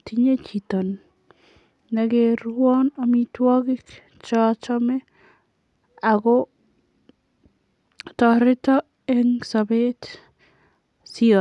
atinye chito nekerwon amitwokik chochome ako toreto eng sobet